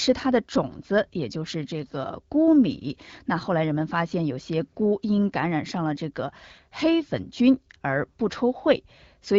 吃它的种子，也就是这个菰米。那后来人们发现，有些菰因感染上了这个黑粉菌而不抽穗，所